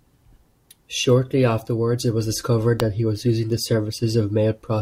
Shortly afterwards it was discovered that he was using the services of male